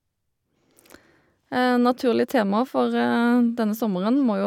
Naturlig tema for denne sommeren må jo